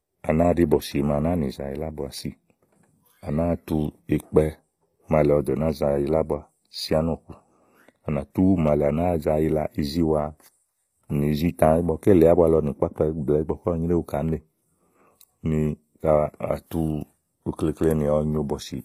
à nàáa ɖí bɔ̀sìmàa lèe ɔwɔ ɖò nàáa za yila ábua si à nàáa tu ikpɛ màa lèe ɔwɔ dò nàáa za yila ábua si ánɔ̀ku. à nà tú màa lèe ɔwɔ ɖò nàáa za yila izíwàa nì izítà ígbɔké lèe ábua kɔ nì kpo ákpɛ̀ blɛ̀ɛ ígbɔké lèe ɔwɔ nyeréwu kàá nè úni ka à tu ukleklenì ɔwɔ nyo bɔ̀sì,